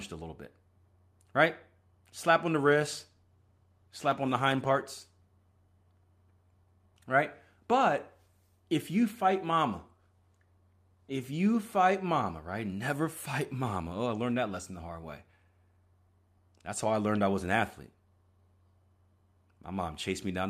a little bit, right? Slap on the wrist, slap on the hind parts, right? But if you fight mama, if you fight mama, right? Never fight mama. Oh, I learned that lesson the hard way. That's how I learned I was an athlete. My mom chased me down